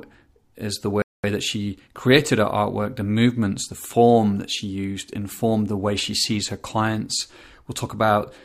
is the way that she created her artwork, the movements, the form that she used informed the way she sees her clients. We'll talk about